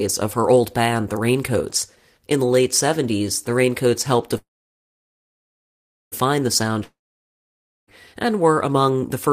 of her old band, The Raincoats. In the late 70s, the Raincoats helped define the sound and were among the